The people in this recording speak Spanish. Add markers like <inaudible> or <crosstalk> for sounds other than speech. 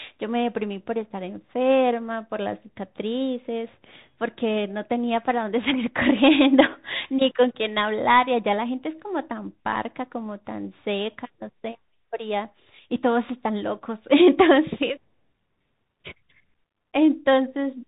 Yo me deprimí por estar enferma, por las cicatrices, porque no tenía para dónde salir <laughs> corriendo, ni con quién hablar. Y allá la gente es como tan parca, como tan seca, no sé, fría, y todos están locos. <laughs> Entonces, entonces